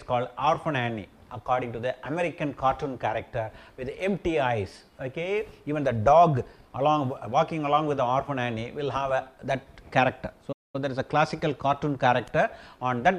is called orphan annie according to the American cartoon character with empty eyes. Okay? Even the dog along walking along with the orphan Annie will have a, that character. So, there is a classical cartoon character on that